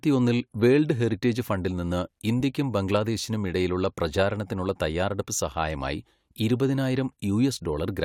world heritage ഫണ്ടിൽ നിന്ന് ഇന്ത്യയ്ക്കും ബംഗ്ലാദേശിനും ഇടയിലുള്ള പ്രചാരത്തിനുള്ള തയ്യാറെടുപ്പ് സഹായമായി ഇരുപതിനായിരം യുഎസ് ഡോളർ